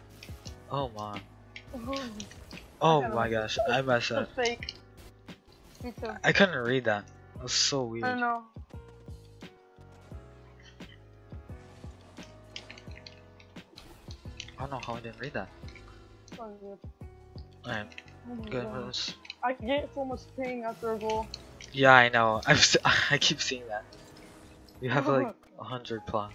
Oh my. Oh my gosh, I messed up. I couldn't read that. That's so weird. I know. I don't know how I didn't read that. Oh, Alright, oh good news. I get so much ping after a goal. Yeah, I know. I'm I keep seeing that. You have like 100 plus.